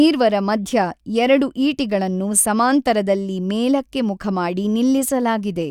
ಈರ್ವರ ಮಧ್ಯ ಎರಡು ಈಟಿಗಳನ್ನು ಸಮಾಂತರದಲ್ಲಿ ಮೇಲಕ್ಕೆ ಮುಖಮಾಡಿ ನಿಲ್ಲಿಸಲಾಗಿದೆ.